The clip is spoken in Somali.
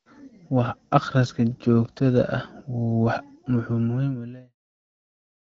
Wax aqriska joogtada ah wuxuu leeyahay saameyn togan